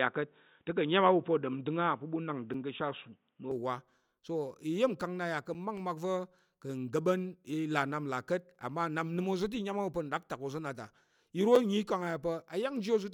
ka̱t te ka̱ nyam á ɓu pa̱ o ɗom ndəng á pa̱ u ɓa u nak ndəng ka̱ ashe asu na o wà, so iya̱m nkang nna yà pa̱ makmak va̱ ka̱ ga̱ɓa̱n i là nnap ka̱t amma nnap nəm oza̱ te i nyam á ɓu pa̱ nɗaktak oza̱ nna ta, iro nnyi kang a yà pa̱ ayang a ji oza̱